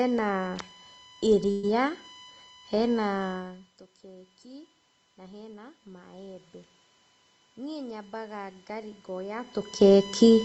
hena iria, hena tũkeki na hena maembe. Niĩ nyambaga ngoya tũkeki,